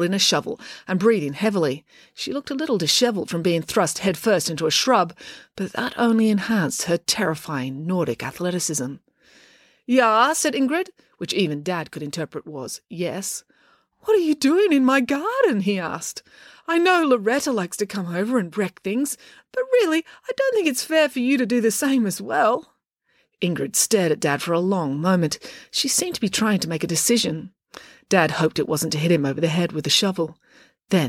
a shovel and breathing heavily. She looked a little dishevelled from being thrust headfirst into a shrub, but that only enhanced her terrifying Nordic athleticism. "Yah," said Ingrid, which even Dad could interpret was yes. What are you doing in my garden? he asked. I know Loretta likes to come over and wreck things, but really, I don't think it's fair for you to do the same as well. Ingrid stared at Dad for a long moment. She seemed to be trying to make a decision. Dad hoped it wasn't to hit him over the head with a shovel. Then